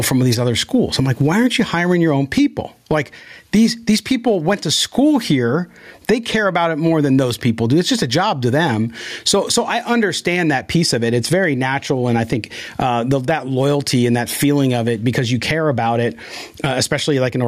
from these other schools. I'm like, why aren't you hiring your own people? Like these these people went to school here. They care about it more than those people do. It's just a job to them. So so I understand that piece of it. It's very natural, and I think uh, the, that loyalty and that feeling of it because you care about it. Uh, especially like an